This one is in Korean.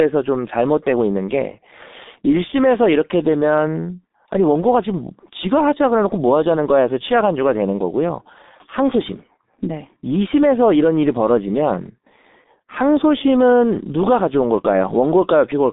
좀 잘못되고 있는 게 1심에서 이렇게 되면 아니 원고가 지금 뭐, 지가 하자 그래놓고 뭐 하자는 거야 해서 취하 간주가 되는 거고요. 항소심. 네. 2심에서 이런 일이 벌어지면 항소심은 누가 가져온 걸까요? 원고일까요?